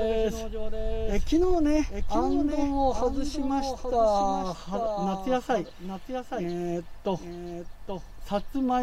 たけし農場です。え昨日ね、アンドンを外しました夏野菜。えー、っと、